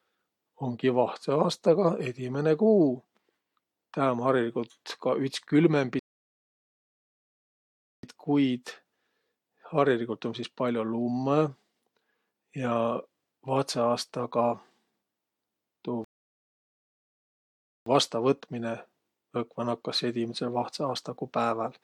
umgi vahtsõ aastaga edimäne kuu. Tä um hariligult ka üts külmembit kuid. Hariligult um sis pall'o lummõ ja vahtsõ aastaga tuu vastavõtminõ õkva nakkas vahtsõaastakuu edimädsel pääväl.